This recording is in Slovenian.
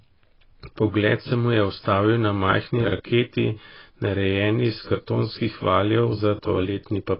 Pogled se mu je ustavil na majhni raketi, narejeni iz kartonskih valjev za toaletni